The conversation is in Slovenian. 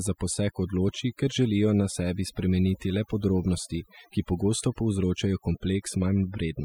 za poseg odloči, ker želijo na sebi spremeniti le podrobnosti, ki pogosto povzročajo kompleks manjvrednosti.